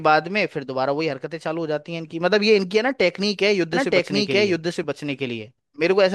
बाद में फिर दोबारा वही हरकतें चालू हो जाती हैं इनकी मतलब ये इनकी है ना टेक्निक है युद्ध से बचने के लिए मेरे को ऐसा